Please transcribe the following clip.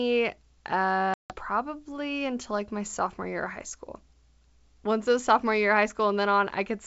me uh, probably until like my sophomore year of high school. Once it was sophomore year of high school and then on, I could